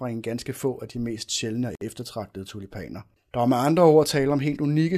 ganske få af de mest sjældne og eftertragtede tulipaner. Der var med andre ord tale om helt unikke